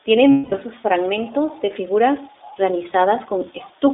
tiene numerosos fragmentos de figuras realizadas con estuco.